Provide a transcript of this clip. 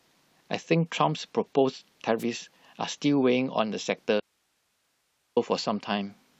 I think Trump's proposed tariffs are still weighing on the sector for some time